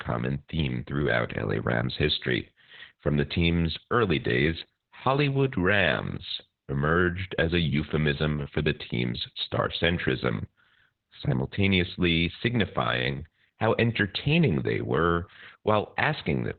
common theme throughout LA Rams history. From the team's early days, Hollywood Rams emerged as a euphemism for the team's star centrism, simultaneously signifying how entertaining they were while asking the